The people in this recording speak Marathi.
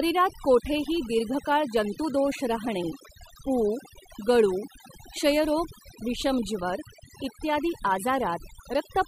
शरीरात कोठेही दीर्घकाळ जंतुदोष राहणे पू गळू क्षयरोग विषमज्वर इत्यादी आजारांत